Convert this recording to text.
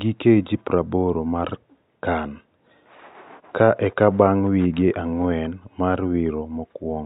gi KG prabor mar CAN ka eka bang wige angwen mar wiro mokwongo.